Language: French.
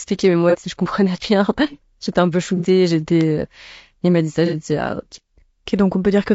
expliqué, mais moi, si je comprenais rien, j'étais un peu shootée. J'étais... Il m'a dit ça, j'ai dit Ah, ok. donc on peut dire que